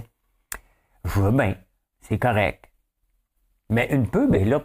Je veux bien, c'est correct. Mais une pub est là